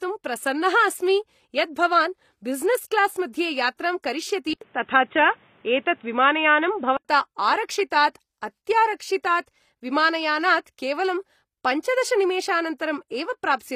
प्रसन्नः अस्मि यत् भवान् ब्युसिनेस् क्लास् मध्ये यात्रां करिष्यति तथा च एतत् विमानयानम् भवता आरक्षितात् अत्यारक्षीतात् विमानयानात् केवलं पञ्चदश निमेषानन्तरम् एव प्राप्स्यति।